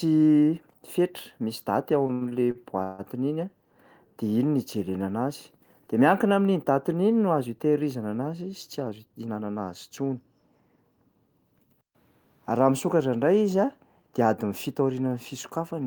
misy fetra, misy daty ao am'le boatiny iny a de iny no hijerena anazy, de miankina amin'iny datiny iny no azo hitehirizana anazy sy tsy azo hihinanana azy intsony. Raha misokatra indray izy a, de adiny fito ao arianan'ny fisokafany